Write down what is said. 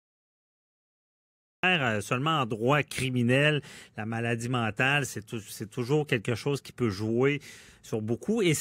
judiciaire euh, seulement en droit criminel. La maladie mentale, c'est toujours quelque chose qui peut jouer sur beaucoup. Et